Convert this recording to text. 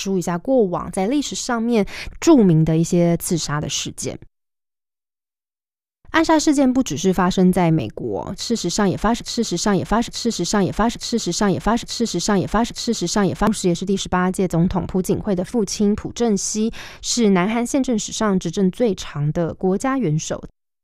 梳一下过往在历史上面著名的一些刺杀的事件。暗杀事件不只是发生在美国，事实上也发生时也是第十八届总统朴槿惠的父亲朴正熙，是南韩宪政史上执政最长的国家元首。